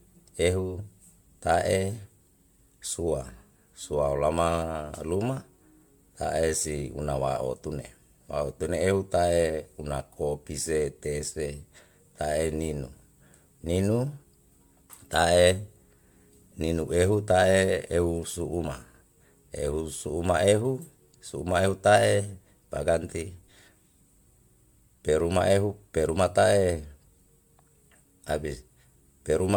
Ehu ta'e sua, sua olama luma ta'e si una waotune waotune ehu ta'e una kopi se teh se ta'e ninu, ninu ta'e ninu ehu ta'e eu suuma, ehu suuma ehu suuma ehu tae baganti peruma ehu peruma tae abis, peruma